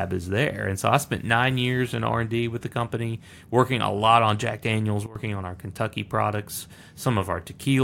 is there. And so I spent nine years in R and D with the company, working a lot on Jack Daniels, working on our Kentucky products, some of our